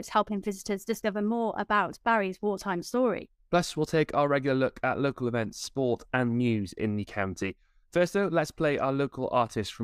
it's helping visitors discover more about Barry's wartime story. Plus, we'll take our regular look at local events, sport, and news in the county. First, though, let's play our local artist from